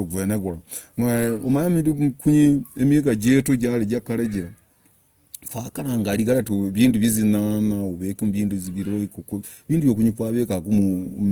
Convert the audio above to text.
umanye kwiri. kal kukarangah vinduu kwalinyanya, kwiri. vikuu. kwaviku,